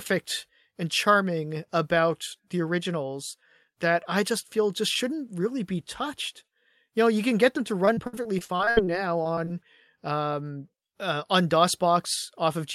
perfect and charming about the originals that I just feel just shouldn't really be touched you know, you can get them to run perfectly fine now on um, uh, on DOSBox off of